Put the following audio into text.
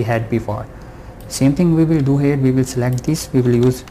had before same thing we will do here we will select this we will use